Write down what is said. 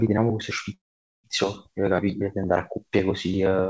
teniamo questo sfizio, capire, di andare a coppie così,